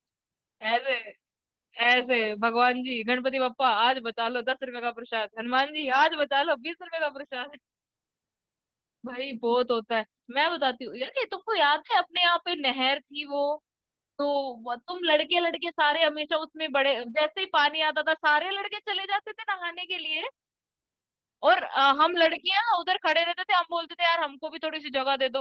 ऐसे ऐसे भगवान जी गणपति बप्पा आज बचा लो दस रुपए का प्रसाद हनुमान जी आज बचा लो बीस रुपए का भाई बहुत होता है मैं बताती हूँ यार ये तुमको याद है अपने यहाँ पे नहर थी वो वो तुम लड़के लड़के सारे हमेशा उसमें बड़े जैसे ही पानी आता था सारे लड़के चले जाते थे नहाने के लिए और अ, हम लड़कियां उधर खड़े रहते थे हम बोलते थे यार हमको भी थोड़ी सी जगह दे दो